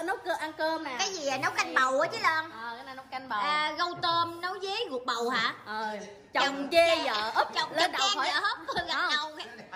nấu cơ ăn cơm nè cái gì à, nấu canh bầu á chứ lon ờ cái này nấu canh bầu à, gâu tôm nấu dế ruột bầu hả ờ chồng chê vợ úp chồng lên đầu khỏi úp đầu